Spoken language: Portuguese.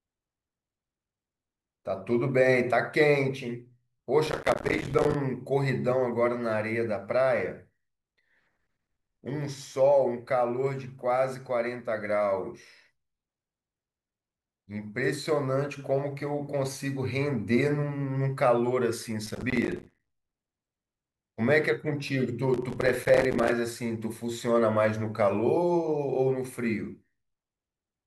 Tá tudo bem, tá quente, hein? Poxa, acabei de dar um corridão agora na areia da praia. Um sol, um calor de quase 40 graus. Impressionante como que eu consigo render num, num calor assim, sabia? Como é que é contigo? Tu, tu prefere mais assim, tu funciona mais no calor ou no frio?